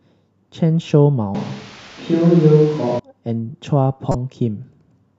Chen Show Mao Phey Yew Kok and Chua Phung Kim